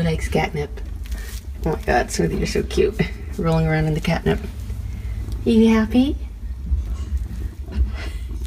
likes catnip. Oh my god, So you're so cute. Rolling around in the catnip. Are You happy?